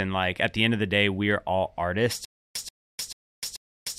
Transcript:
And like at the end of the day, we are all artists